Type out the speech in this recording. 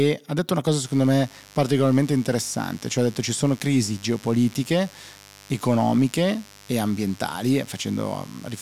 e ha detto una cosa secondo me particolarmente interessante, cioè ha detto ci sono crisi geopolitiche, economiche e ambientali, facendo ehm,